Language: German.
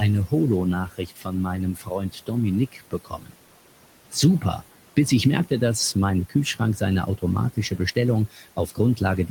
eine Holo-Nachricht von meinem Freund Dominik bekommen. Super! bis ich merkte, dass mein Kühlschrank seine automatische Bestellung auf Grundlage